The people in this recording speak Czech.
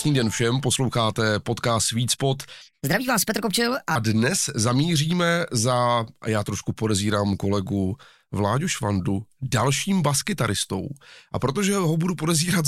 den všem, posloucháte podcast Sweet Spot. Zdraví vás Petr Kopčil a dnes zamíříme za, a já trošku podezírám kolegu Vláďu Švandu, dalším baskytaristou. A protože ho budu podezírat